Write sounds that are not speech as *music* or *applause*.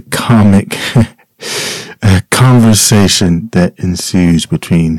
comic *laughs* conversation that ensues between